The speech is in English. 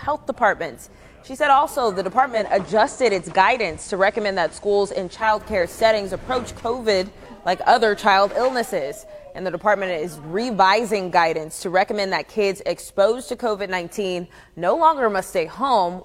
health departments. She said also the department adjusted its guidance to recommend that schools in child care settings approach COVID like other child illnesses and the department is revising guidance to recommend that kids exposed to COVID-19 no longer must stay home,